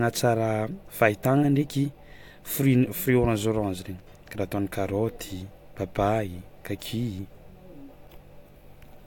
magnatsara fahitagna ndraiky: fruit n- fruit ôranzy ôranzy regny karaha toy ny karaoty, papay, kaki.